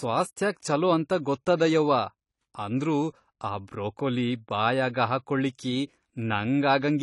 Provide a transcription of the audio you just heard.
ಸ್ವಾಸ್ಥ್ಯಾಕ್ ಛಲೋ ಅಂತ ಗೊತ್ತದ ಯವ್ವಾ ಅಂದ್ರೂ ಆ ಬ್ರೊಕೊಲಿ ಬಾಯಾಗ ಹಾಕ್ಕೋಳಿಕ್ಕೀ ನಂಗ್ ಆಗಂಗಿಲ್ಲ.